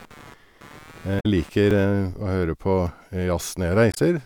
Jeg liker å høre på jazz når jeg reiser.